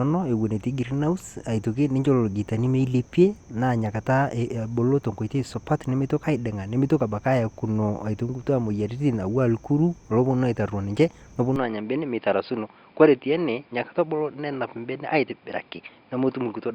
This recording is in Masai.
inonok te greenhouse njoo lopitani milepie pebulu tenkoitoi supat nimitoki aiding'ayu nimitoki abaki ayakuno nkituaa moyiaritin aku aa ilkuru neponu anya mbene .koree teene na kebulu nenap mbenek aitobiraki nemetum nkituo